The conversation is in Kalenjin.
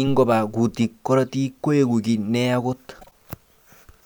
Ingobaa kutik karotik koeku ki ne ya kot.